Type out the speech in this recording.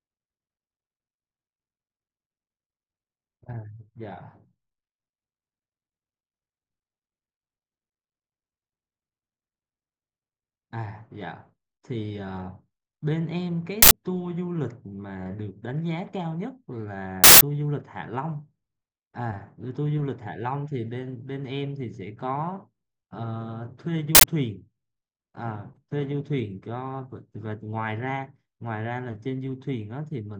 à, dạ, à, dạ. Thì ờ, bên em cái tour du lịch mà được đánh giá cao nhất là tour du lịch Hạ Long. À, với tour du lịch Hạ Long thì bên bên em thì sẽ có ờ, thuê du thuyền, à, thuê du thuyền cho và, và ngoài ra ngoài ra là trên du thuyền đó thì mình